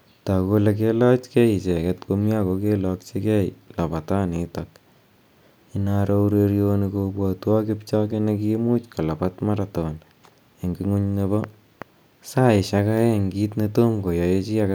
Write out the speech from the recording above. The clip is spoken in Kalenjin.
,taguu kole kailaach gei ichegeet ago kailakyigei labataan nitoon ina ror urerianii kobwatwaan kipchoge nekiimuch kolabaat [marathon] eng ngwaany nebo saisiek aeng kiit ne tomah koyae chii